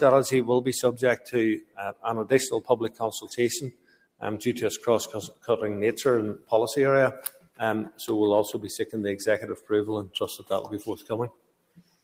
strategy will be subject to uh, an additional public consultation um, due to its cross-cutting nature and policy area. Um, so we'll also be seeking the executive approval and trust that that will be forthcoming.